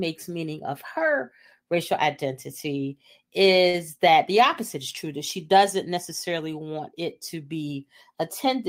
makes meaning of her racial identity is that the opposite is true that she doesn't necessarily want it to be attended